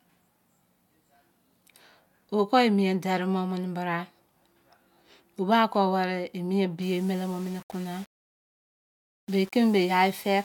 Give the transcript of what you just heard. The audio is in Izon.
Wo ko emien deri mo mini bra. O ba kon weri e mien bie embelemo mini kuna. Be kimi be aye fe